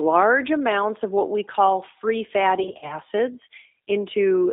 large amounts of what we call free fatty acids into